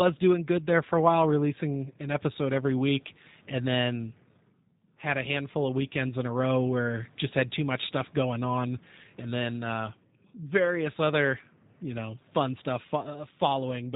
was doing good there for a while, releasing an episode every week, and then had a handful of weekends in a row where just had too much stuff going on, and then uh, various other you know fun stuff fo- uh, following.